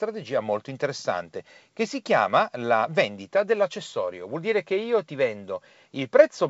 strategia molto interessante che si chiama la vendita dell'accessorio. Vuol dire che io ti vendo il prezzo